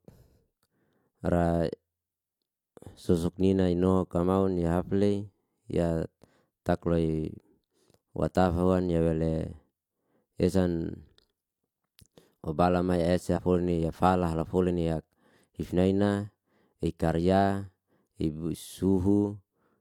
ra sosok ni nai inok mamaun ni hafle, ya taklai wata hoan ya wele esan wabalama ya ese folni ya fala hala folni yak hifnaina ei karya, ei suhu,